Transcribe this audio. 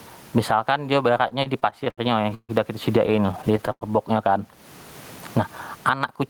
misalkan dio berak nyo di pasirnyo yang kito sediain, liter box nyo kan, nah anak kucing